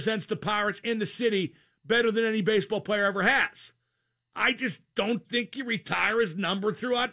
the pirates in the city better than any baseball player ever has. I just don't think you retire his number throughout